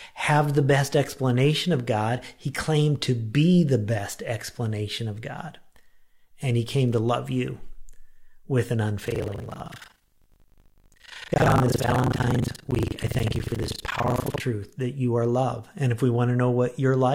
have the best explanation of God. He claimed to be the best explanation of God. And he came to love you with an unfailing love. God, on this Valentine's week, I thank you for this powerful truth that you are love. And if we want to know what you're like,